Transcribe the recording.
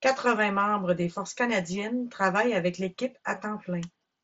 Quatre-vingts membres des Forces canadiennes travaillent avec l'équipe à temps plein.